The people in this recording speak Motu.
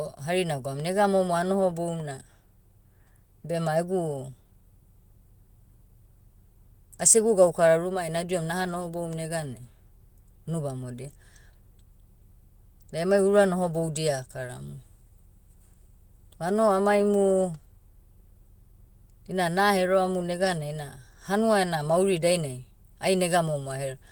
hari nagwaum nega momo anohoboum na, bema egu, asegu gaukara rumai nadihom naha nohoboum neganai, unu bamodia. Da emai ura nohoboudia akaramu. Anoho amaimu, ina na heroamu neganai ina, hanua ena mauri dainai, ai nega momo ahere.